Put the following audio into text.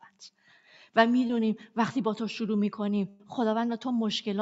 و میدونیم وقتی با تو شروع میکنیم خداوند تو مشکلات